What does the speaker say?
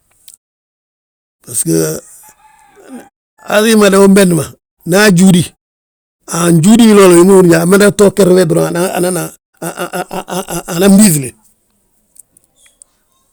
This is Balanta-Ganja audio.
Bbasgo, hali mada unbendi ma, nda ajúudi, anjúudi wil wi ma húrin yaa amada to geri we droŋ hanan anan biiŧile.